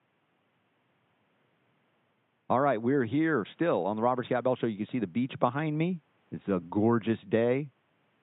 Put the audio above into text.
All right, we're here still on the Robert Scott Bell Show. You can see the beach behind me. It's a gorgeous day.